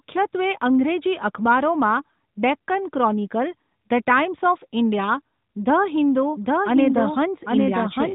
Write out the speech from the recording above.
મુખ્યત્વે અંગ્રેજી અખબારોમાં Deccan Chronicle, the Times of India, the Hindu અને ધ હંસ ઈન્ડિયા છે.